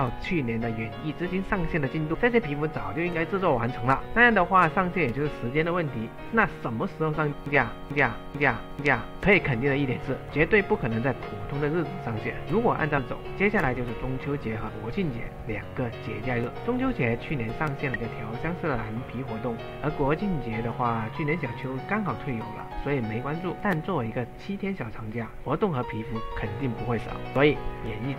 去年的演艺之金上线的进度，这些皮肤早就应该制作完成了。那样的话，上线也就是时间的问题。那什么时候上可以肯定的一点是，绝对不可能在普通的日子上线。如果按照走，接下来就是中秋节和国庆节两个节假日。中秋节去年上线了个调香师蓝皮活动，而国庆节的话，去年小秋刚好退游了，所以没关注。但作为一个七天小长假，活动和皮肤肯定不会。所以，演绎